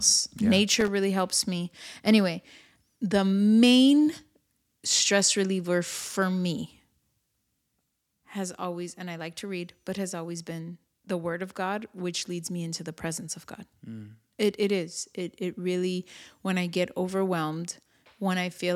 else. Yeah. Nature really helps me. Anyway, the main stress reliever for me has always and I like to read, but has always been the word of God, which leads me into the presence of God. Mm. It, it is. It, it really, when I get overwhelmed, when I feel